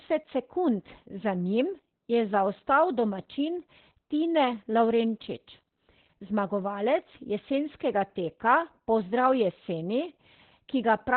sekund za njim je zaostal domačin Tine Lavrenčič, zmagovalec jesenskega teka Pozdrav jeseni, ki ga prav